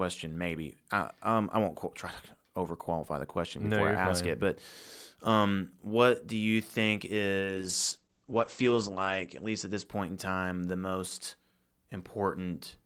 question. Maybe I, um, I won't qu- try to overqualify the question before no, I ask fine. it, but um, what do you think is what feels like, at least at this point in time, the most important